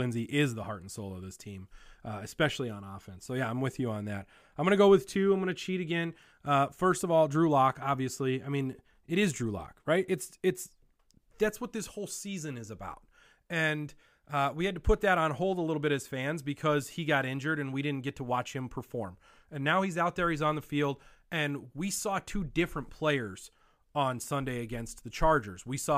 Lindsay is the heart and soul of this team, uh, especially on offense. So yeah, I'm with you on that. I'm gonna go with two. I'm gonna cheat again. Uh, first of all, Drew Lock. Obviously, I mean it is Drew Lock, right? It's it's that's what this whole season is about, and uh, we had to put that on hold a little bit as fans because he got injured and we didn't get to watch him perform. And now he's out there, he's on the field, and we saw two different players on Sunday against the Chargers. We